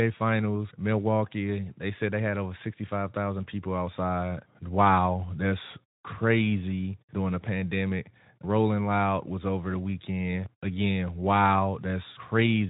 Finals, Milwaukee, they said they had over 65,000 people outside. Wow, that's crazy during a pandemic. Rolling Loud was over the weekend. Again, wow, that's crazy.